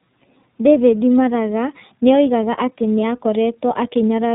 David Maraga nĩ oigaga atĩ nĩ akoretwo akĩnyararwo